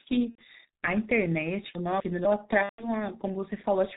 que a internet, querendo ou não, ela traz uma, como você falou, é tipo